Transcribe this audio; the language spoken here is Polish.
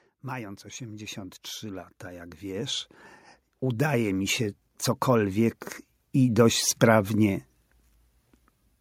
mając 83 lata, jak wiesz, udaje mi się cokolwiek i dość sprawnie